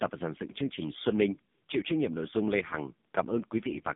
tập và dàn dựng chương trình Xuân Ninh, chịu trách nhiệm nội dung Lê Hằng. Cảm ơn quý vị và các